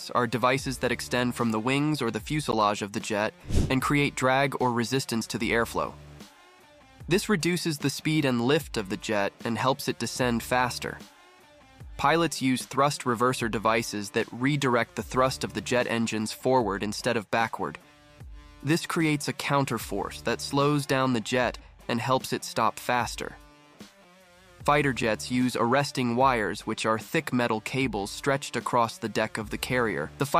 are devices that extend from the wings or the fuselage of the jet and create drag or resistance to the airflow. This reduces the speed and lift of the jet and helps it descend faster. Pilots use thrust reverser devices that redirect the thrust of the jet engines forward instead of backward, this creates a counterforce that slows down the jet and helps it stop faster. Fighter jets use arresting wires, which are thick metal cables stretched across the deck of the carrier. The